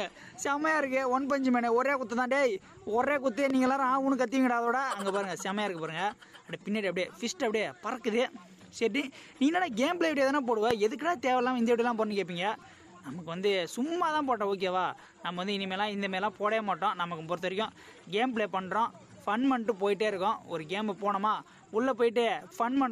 செம்மையாக இருக்குது ஒன் பஞ்சு மேனே ஒரே குத்து தான் டேய் ஒரே குத்து நீங்கள் எல்லோரும் ஆகுன்னு கத்திங்கடா அதோட அங்கே பாருங்கள் செம்மையாக இருக்குது பாருங்கள் அப்படியே பின்னாடி அப்படியே ஃபிஸ்ட் அப்படியே பறக்குது சரி நீ என்னடா கேம் பிளே வீடியோ தானே போடுவேன் எதுக்குடா தேவையில்லாமல் இந்த வீடியோலாம் பண்ணு கேட்பீங்க நமக்கு வந்து சும்மா தான் போட்டோம் ஓகேவா நம்ம வந்து இனிமேலாம் இந்தமாரிலாம் போடவே மாட்டோம் நமக்கு பொறுத்த வரைக்கும் கேம் ப்ளே பண்ணுறோம் ஃபன் பண்ணிட்டு போயிட்டே இருக்கோம் ஒரு கேமு போனோமா உள்ளே போயிட்டு ஃபன்